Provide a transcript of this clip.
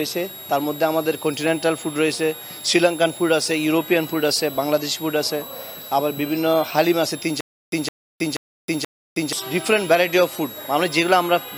রয়েছে তার মধ্যে আমাদের কন্টিনেন্টাল ফুড রয়েছে শ্রীলঙ্কান ফুড আছে ইউরোপিয়ান ফুড আছে বাংলাদেশি ফুড আছে আবার বিভিন্ন হালিম আছে তিন ডিফারেন্ট ভ্যারাইটি অফ ফুড মানে যেগুলো আমরা